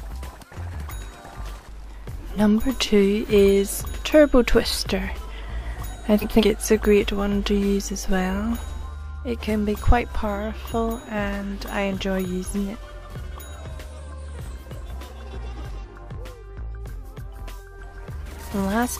Number two is Turbo Twister. I think it's a great one to use as well. It can be quite powerful and I enjoy using it. And last